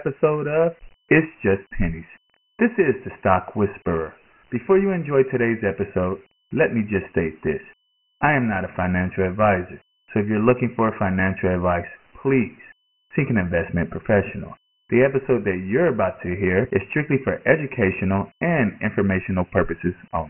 episode of It's Just Pennies. This is the Stock Whisperer. Before you enjoy today's episode, let me just state this I am not a financial advisor, so if you're looking for financial advice, please seek an investment professional. The episode that you're about to hear is strictly for educational and informational purposes only.